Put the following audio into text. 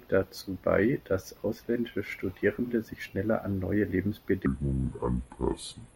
dazu bei, dass ausländische Studierende sich schneller an neue Lebensbedingungen anpassen.